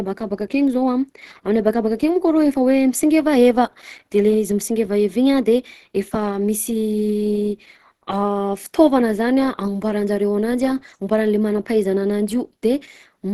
habakabaka akegny zao a: amin'ny habakabaka akegny monko rô efa hoe misingevaeva, de lay izy misingevaeva igny a de efa misy fitaovana zany a agnamboaran'jareo ananjy a, amboaran'le manam-pahaizana anany io de